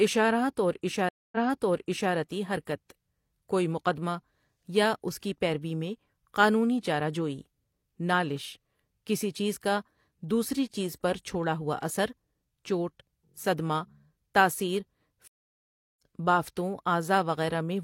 اشارت اور اشارتی حرکت، کوئی مقدمہ یا اس کی پیروی میں قانونی چارہ جوئی، نالش، کسی چیز کا دوسری چیز پر چھوڑا ہوا اثر، چوٹ، صدمہ، تاثیر بافتوں، اعضا وغیرہ میں